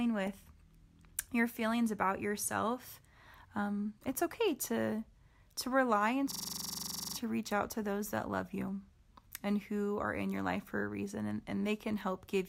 with your feelings about yourself, um, it's okay to to rely and to reach out to those that love you and who are in your life for a reason, and, and they can help give